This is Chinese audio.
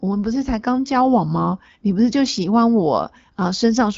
我们不是才刚交往吗？你不是就喜欢我？啊，身上是